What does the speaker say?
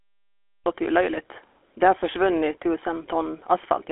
låter ju löjligt. Det har försvunnit tusen ton asfalt, jaha,